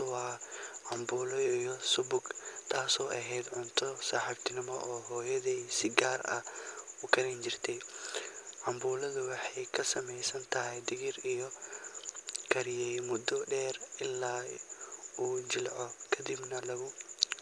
waa cambuulo iyo subag, taasoo ahayd cunto subaxnimo oo hooyaday si gaar ah u karin jirtay. Cambuuladu waxay ka samaysan tahay digir la kariyay muddo dheer ilaa uu jilco, kadibna lagu